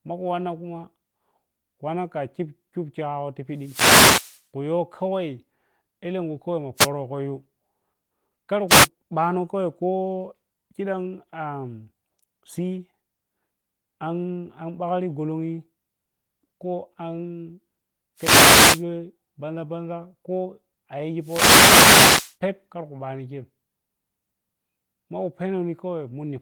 Maku wannankuma ku wanna ka chip chigagoti pidin kuyow kawai elenku komai ma potogu yhu karku bani kawai ko chimma ma si an an npagri golonghi ko an keppiri khurbe banza-banza ko ayiji poro walan, ke, karke bano chei maku penni kawai munni